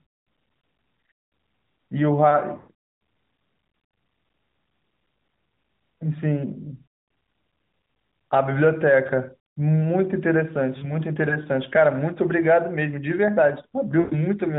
E o ra- sim, a biblioteca. Muito interessante, muito interessante. Cara, muito obrigado mesmo, de verdade. Abriu muito a